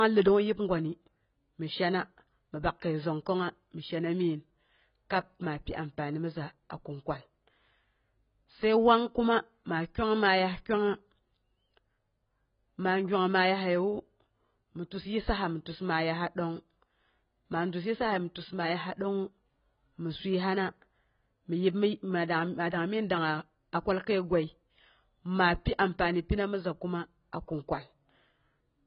lədongyib gwani, mi shana, mi bak kəi zhong kongnga mi shana biin, kab ma pi ampani miza kinkwal. Sai wang kuma ma kuang, maiyab kuangnga, ma guang maiyahewo mi tus yisaha mi tus mayaha dongng. Ma dus yissabi mi tus maiya dongngu, mi sul hana mi yib mi, ma dangn min dangnga a kwalkəi guai. Ma pi ampani pina miza kuma a kungkwal.